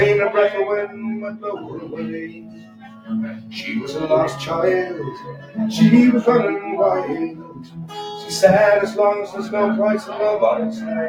a breath of wind might blow her away. She was a lost child, she was running wild sad as long as there's no price I'll stay.